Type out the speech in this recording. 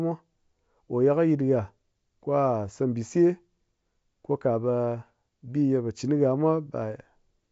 mwa oye kɨ yit ha ka̱ sa mbise ko kaɓe bi ye kɨ chin kɨ ha mwa ɓa'a